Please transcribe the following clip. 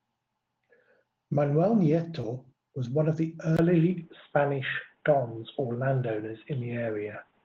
Manuel Nieto was one of the early Spanish dons or landowners in the area.